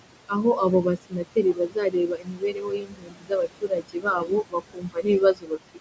Aho abo basenateri bazareba imibereho y’impunzi z’abaturage babo, bakumva n’ibibazo bafite.